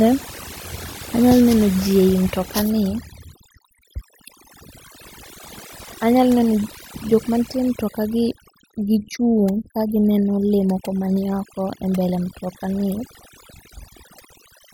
anyalo neno ji ei mutokani ,anyalo neno jok mantie e mutoka gichung' kagineno lee moko manioko e [cs[ mbele mutokani.